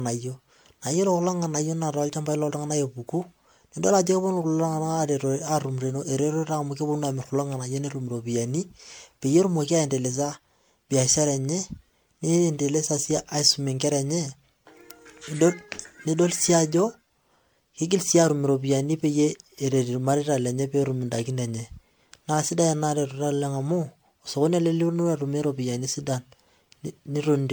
abayie na olchambai na keponu atum eretoto amu keponu atum kulo nganayio enikitum iropiyani petumoki aendeleza biashara enye nisum inkera enye irmareita lenye na sidai enaretoto amu itum iropiyani sidan oleng